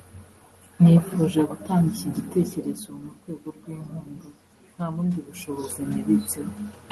nifuje gutanga iki gitekerezo mu rwego rw’inkunga (nta bundi bushobozi nibitseho